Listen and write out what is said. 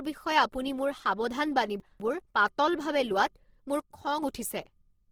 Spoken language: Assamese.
বিষয়ে আপুনি মোৰ সাৱধানবাণীবোৰ পাতলভাৱে লোৱাত মোৰ খং উঠিছে।